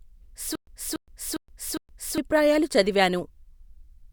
అభిప్రాయాలు చదివాను.